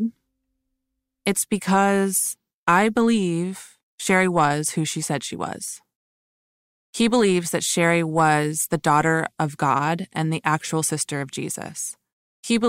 It's because I believe Sherry was who she said she was. He believes that Sherry was the daughter of God and the actual sister of Jesus. He